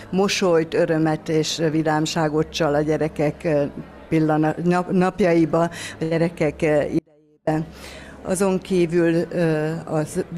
mosolyt, örömet és vidámságot csal a gyerekek pillanat, napjaiba, a gyerekek idejébe. Azon kívül a